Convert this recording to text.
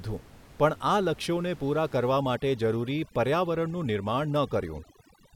દીધું પણ આ લક્ષ્યોને પુરા કરવા માટે જરૂરી પર્યાવરણનું નિર્માણ ન કર્યું.